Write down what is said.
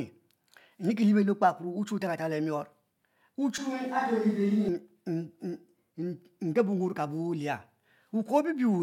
iriki lihe belie wutals katab le mior wuchu are nlie be nyi npebo mur bu wulia wakuo bibi